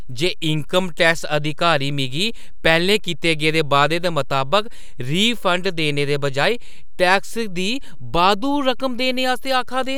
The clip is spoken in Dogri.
जे इन्कम टैक्स अधिकारी मिगी पैह्‌लें कीते गेदे वादे दे मताबक रिफंड देने दे बजाए टैक्स दी बाद्धू रकम देने आस्तै आखा दे